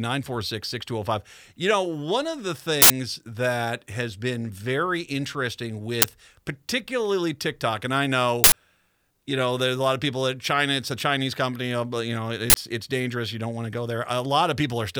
946 6205. You know, one of the things that has been very interesting with particularly TikTok, and I know you know, there's a lot of people at China. It's a Chinese company, uh, but you know, it's it's dangerous. You don't want to go there. A lot of people are still